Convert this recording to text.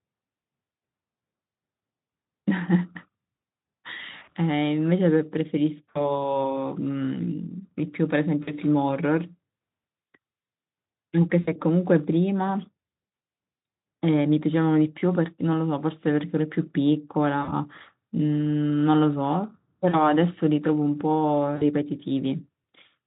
Eh, invece pre- preferisco mm, di più, per esempio, film horror, anche comunque prima eh, mi piacevano di più perché, non lo so, forse perché ero più piccola, mm, non lo so, però adesso li trovo un po' ripetitivi.